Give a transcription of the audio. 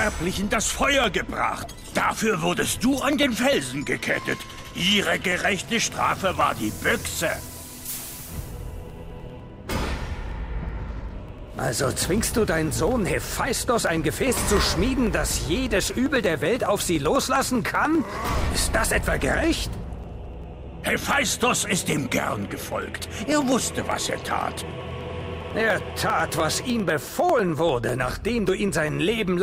Sterblichen das Feuer gebracht. Dafür wurdest du an den Felsen gekettet. Ihre gerechte Strafe war die Büchse. Also zwingst du deinen Sohn Hephaistos ein Gefäß zu schmieden, das jedes Übel der Welt auf sie loslassen kann? Ist das etwa gerecht? Hephaistos ist ihm gern gefolgt. Er wusste, was er tat. Er tat, was ihm befohlen wurde, nachdem du ihn sein Leben